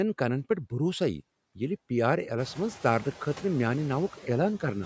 کنن پٮ۪ٹھ بھروسٕے ییٚلہ پی۔ آر۔ ایلس منٛز ژارنہٕ خٲطرٕ میانِہ ناوک اعلان کرنہٕ